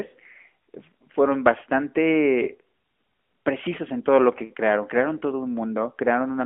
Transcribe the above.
fueron bastante precisos en todo lo que crearon. Crearon todo un mundo, crearon una